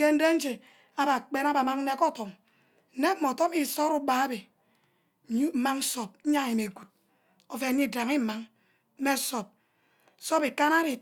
geh mdey nje abba kpene, abee amang ne ke odum, nne meh odun isara ugba mmang nsup nyai meh good, ouen idiaghi mmang meh nsup, sup ikanna ari